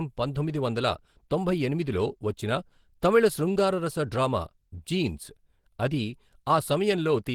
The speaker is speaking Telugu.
పంతొమ్మిది వందల తొంభై ఎనిమిదిలో వచ్చిన తమిళ శృంగారరస డ్రామా జీన్స్, అది ఆ సమయంలో